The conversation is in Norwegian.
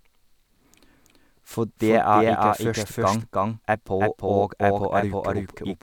For det er ikke første gang Apple og Apple ryker opp